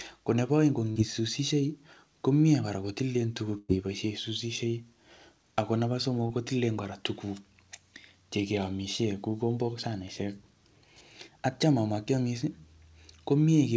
Ko nebo aeng ko ngi susishei, komiee kora kotililen tuguk che ibosiei isusishei. Ako nebo somok, ko tililen kora tuguk che keamisie kou kikombok, sanishek. Atyam amakiamis, ko miee